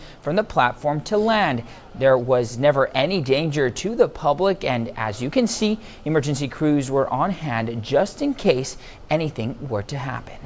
from the platform to land. There was never any danger to the public, and as you can see, emergency crews were on hand just in case anything were to happen.